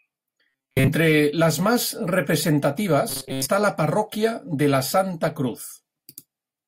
Entre las más representativas está la Parroquia de la Santa Cruz.